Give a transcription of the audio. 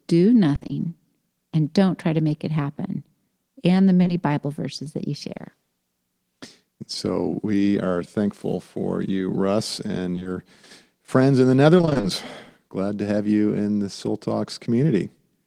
do nothing and don't try to make it happen, and the many Bible verses that you share. So we are thankful for you, Russ, and your friends in the Netherlands. Glad to have you in the Soul Talks community.